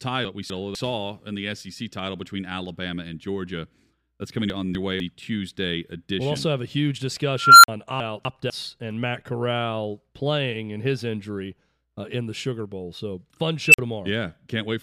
title that we saw in the SEC title between Alabama and Georgia. That's coming your way on the Tuesday edition. We'll also have a huge discussion on opt outs and Matt Corral playing and his injury. Uh, in the Sugar Bowl. So fun show tomorrow. Yeah, can't wait